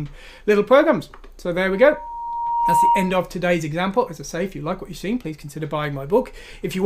little programs. So there we go. That's the end of today's example. As I say, if you like what you've seen, please consider buying my book. If you